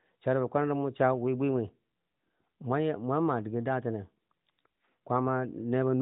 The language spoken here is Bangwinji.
charibi kwanne do mo cha wi bwi mwi, mwa ma dige datenne, kwaama nebo